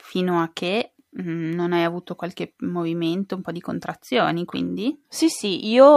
fino a che non hai avuto qualche movimento, un po' di contrazioni, quindi? Sì, sì, io